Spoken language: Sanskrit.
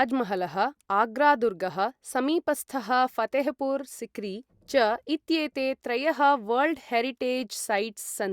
ताजमहलः, आगरादुर्गः, समीपस्थः फतेहपुरसीकरी च इत्येते त्रयः वर्ल्ड् हेरिटेज् सैट्स्